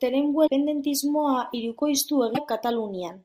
urteren independentismoa hirukoiztu da Katalunian.